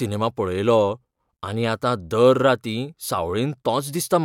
cinema पळयलो आनी आतां दर रातीं सावळेंत तोच दिसता